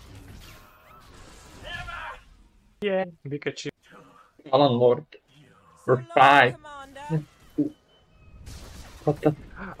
Fallen Lord. For five. What the?